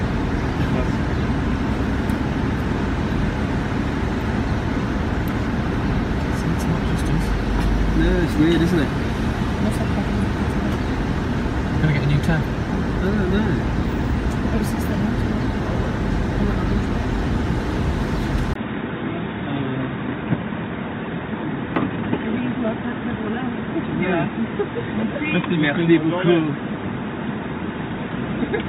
Yeah, eh? it's weird, isn't it? What's that problem? Gonna get a new tab. I don't know. Ever since Merci, merci beaucoup.